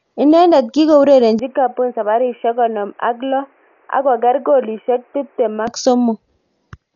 Inendet kiko urerenji Gabon sabarishek konom ak lo ak koker kolishek tip tem ak somok.